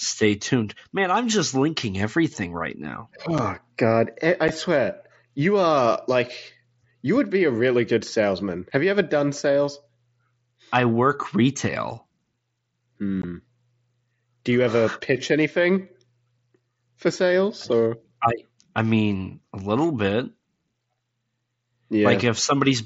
stay tuned. Man, I'm just linking everything right now. Oh god, I swear, you are like you would be a really good salesman. Have you ever done sales? I work retail. Hmm. Do you ever pitch anything for sales or I I mean, a little bit. Yeah. Like if somebody's